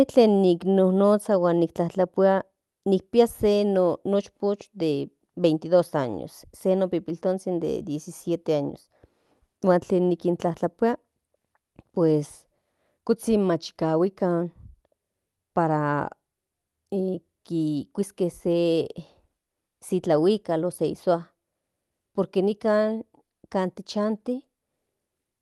tlen nenoknozha tlen motlapuia nikpia se no ishpoch de 22 años huan se no pipiltonzhin de 17 años huan tlen nikintlajtlapuia pues ckuzhin machikahuikan para kuiske se tlahuikal o se no sua por que nikan kan ti chanti